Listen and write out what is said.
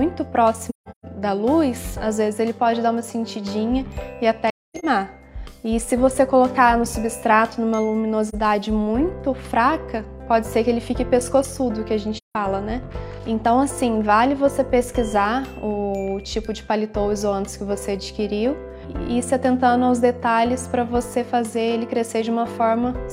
próximo da luz, às vezes ele pode dar uma sentidinha e até queimar. E se você colocar no substrato numa luminosidade muito fraca, pode ser que ele fique pescoçudo, que a gente fala, né? Então, assim, vale você pesquisar o tipo de paletó isoantes que você adquiriu e se atentando aos detalhes para você fazer ele crescer de uma forma